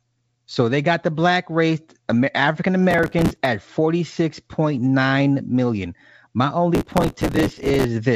So they got the black race, African Americans at 46.9 million. My only point to this is